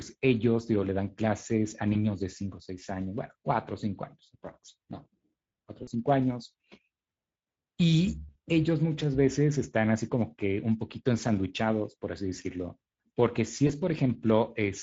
pues ellos, digo, le dan clases a niños de cinco, o 6 años, bueno, 4 o 5 años, aprox, ¿no? cuatro cinco años y ellos muchas veces están así como que un poquito ensanduchados, por así decirlo, porque si es, por ejemplo,